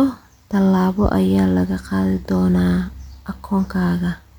tallaabo ayaa laga qaadi doonaa akoonkaaga.